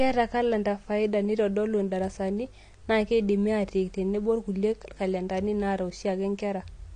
Keeta kalenda faida teneitodolu ndarasani, naa keidimi aatiik tenebo okulie kalendani naata oshiake nkera.